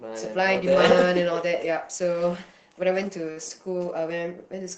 supply and demand and all that yup so when I went to school when I went to